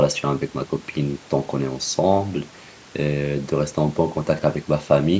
relation avec ma copine tant qu'on est ensemble, euh, de rester en bon contact avec ma famille